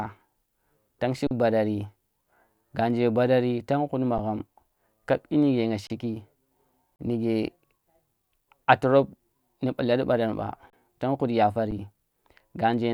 tang shi badari ka nji badari tan khut magham kap dyi nuke nga shi ki dyi nje torop nu mbalar baran ba tang khut yapari, ngga nje